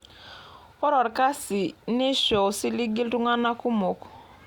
Ore olkasi naisho osiligi iltunganak kumok.